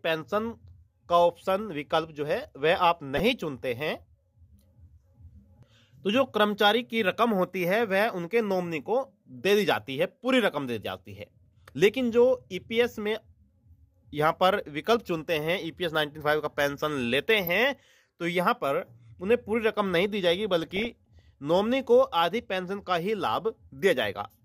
pension का option विकल्प जो है वह आप नहीं चुनते हैं तो जो कर्मचारी की रकम होती है वह उनके नॉमनी को दे दी जाती है पूरी रकम दे दी जाती है लेकिन जो ईपीएस e में यहाँ पर विकल्प चुनते हैं ईपीएस e 195 का पेंशन लेते हैं तो यहाँ पर उन्हें पूरी रकम नहीं दी जाएगी बल्कि नॉमनी को आधी पेंशन का ही लाभ दिया जाएगा